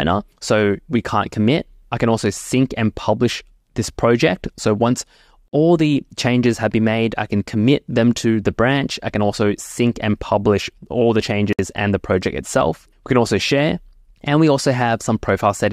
so we can't commit. I can also sync and publish this project. So once all the changes have been made, I can commit them to the branch. I can also sync and publish all the changes and the project itself. We can also share. And we also have some profile settings